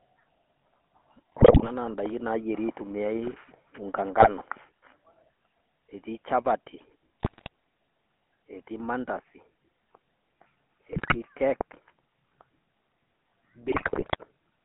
Ore kuna naa daikin nayieri itumiae unga ngano eti chapati etii mandazi etii cake biscuit